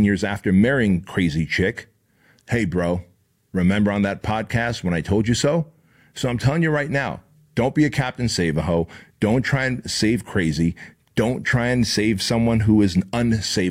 years after marrying crazy chick, hey, bro, remember on that podcast when I told you so? So I'm telling you right now, don't be a captain save a hoe. Don't try and save crazy. Don't try and save someone who is unsavable.